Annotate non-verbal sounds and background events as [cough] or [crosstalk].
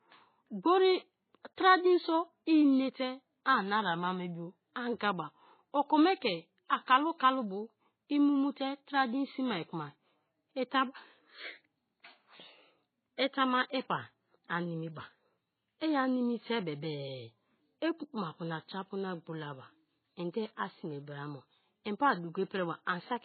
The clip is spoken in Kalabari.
gbori tre dinso inete an na ara ma me bu angaba oki me ke akalu kalu bu i mu te tre din sme kma, i taama [noise] i taama i pa animiba, i a nimite bebe i ma-apu na tre bo na gbola ba inde a sme bra ma, en pa duko ipriba an saki